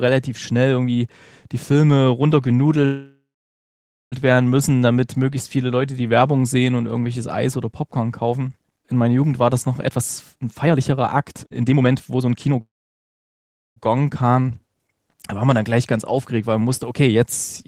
relativ schnell irgendwie die Filme runtergenudelt werden müssen, damit möglichst viele Leute die Werbung sehen und irgendwelches Eis oder Popcorn kaufen. In meiner Jugend war das noch etwas ein feierlicherer Akt. In dem Moment, wo so ein Kinogong kam, war man dann gleich ganz aufgeregt, weil man musste, okay, jetzt,